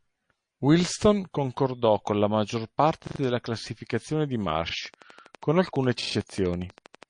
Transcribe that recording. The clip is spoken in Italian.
Williston concordò con la maggior parte della classificazione di Marsh, con alcune eccezioni.